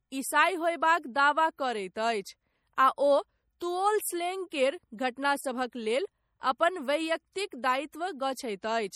ईसाइ होयबाक दावा करैत अछि, आ ओ तुओल स्लेङ्ग केर घटनासभक लेल, अपन वैयक्तिक दायित्व गछैत अछि,